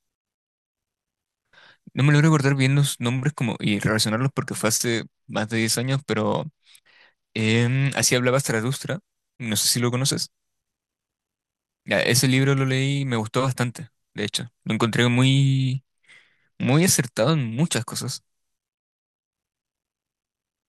No me logro recordar bien los nombres como, y relacionarlos porque fue hace más de 10 años, pero Em, así hablaba Zaratustra, no sé si lo conoces. Ya, ese libro lo leí y me gustó bastante, de hecho. Lo encontré muy, muy acertado en muchas cosas.